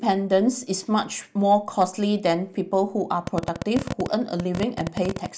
dependence is much more costly than people who are productive who earn a living and pay